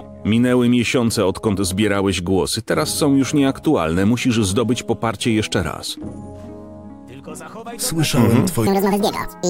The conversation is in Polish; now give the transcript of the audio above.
Minęły miesiące, odkąd zbierałeś głosy. Teraz są już nieaktualne. Musisz zdobyć poparcie jeszcze raz. Słyszałem mhm. twoją rozmowę z Diego.